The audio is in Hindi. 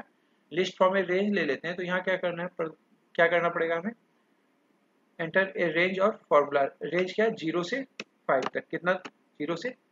लिस्ट फ्रॉम ए रेंज ले लेते हैं तो यहाँ क्या करना है पर, क्या करना पड़ेगा हमें एंटर ए रेंज और फॉर्मूला रेंज क्या है जीरो से फाइव तक कितना जीरो से